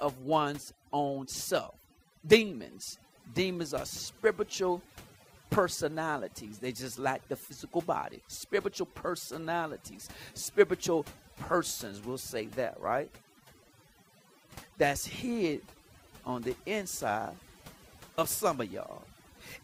of one's own self. Demons. Demons are spiritual personalities. They just lack the physical body. Spiritual personalities, spiritual persons, we'll say that, right? That's hid on the inside of some of y'all.